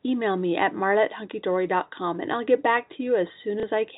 email me at marla@hunkeedori.com and I'll get back to you as soon as I